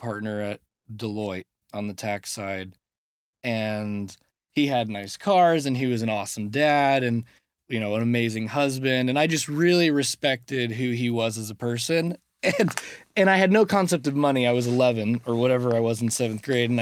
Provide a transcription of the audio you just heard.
partner at Deloitte on the tax side. And he had nice cars and he was an awesome dad and, you know, an amazing husband. And I just really respected who he was as a person. And, and I had no concept of money. I was 11 or whatever I was in seventh grade. And